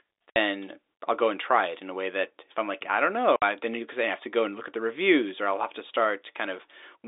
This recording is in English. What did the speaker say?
then I'll go and try it in a way that if I'm like, I don't know, I then because I have to go and look at the reviews, or I'll have to start kind of